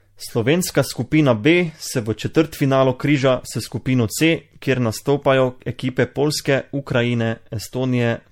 Slovenska skupina B se v četrtfinalu križa s skupino C, kjer nastopajo ekipe Poljske, Ukrajine, Estonije,